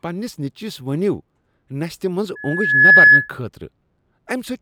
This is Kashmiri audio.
پنٛنس نیٚچوِس ؤنو نستہِ منٛز اونٛگج نَہ برنہٕ خٲطرٕ۔ امہِ سۭتۍ